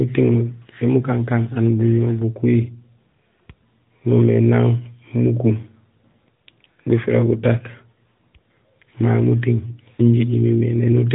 uting mo, inja mukankaan aan buyégéhol bukuhi moomé nang mukum, gufira gutak ma muting injé imimé éni uting